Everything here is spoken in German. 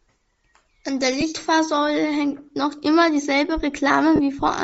An der Litfaßsäule hängt noch immer die selbe Reklame wie vor